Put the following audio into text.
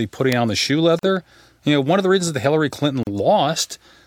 putting on the shoe leather. You know, one of the reasons that Hillary Clinton lost